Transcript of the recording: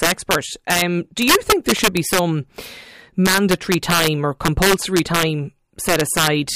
expert. Um, do you think there should be some mandatory time or compulsory time set aside